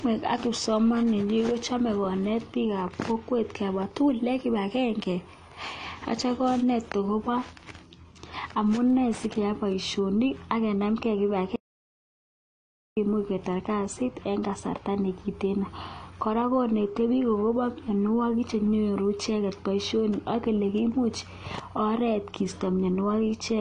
(Mwalimu)AK.kipsomaninik konete biik ako pa mianwagik cheyachen Eng